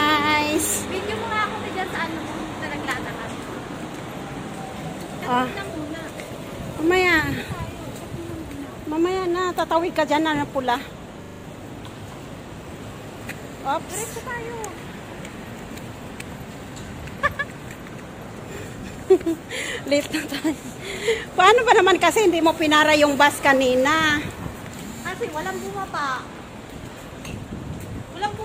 guys. Video mo nga ako dyan sa ano mo na naglalakad. Ah. Mamaya. Mamaya na, tatawid ka dyan na ano pula. Oops. Diretso tayo. Late na tayo. Paano ba naman kasi hindi mo pinara yung bus kanina? Kasi walang bumaba. Walang